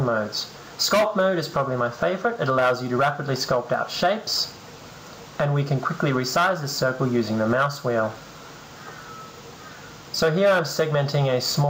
modes. Sculpt mode is probably my favorite. It allows you to rapidly sculpt out shapes and we can quickly resize this circle using the mouse wheel. So here I'm segmenting a small